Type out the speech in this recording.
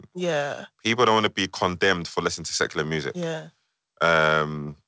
Yeah. People don't want to be condemned for listening to secular music. Yeah. Um,